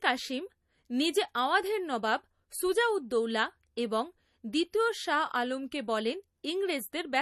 কাসিম নিজে আওয়াধের নবাব সুজা উদ দৌলা এবং দ্বিতীয় শাহ আলমকে বলেন ইংরেজদের